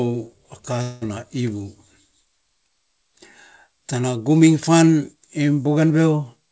ka na iivu. Tana gum iny fan iny boganvile